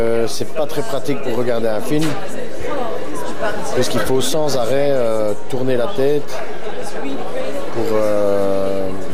c'est pas très pratique pour regarder un film, qu'il faut sans arrêt euh, tourner la tête pour euh,